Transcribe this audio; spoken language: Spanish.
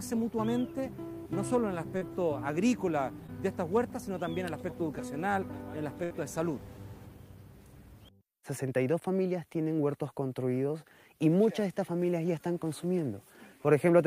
mutuamente, no solo en el aspecto agrícola de estas huertas, sino también en el aspecto educacional, en el aspecto de salud. 62 familias tienen huertos construidos y muchas de estas familias ya están consumiendo. Por ejemplo,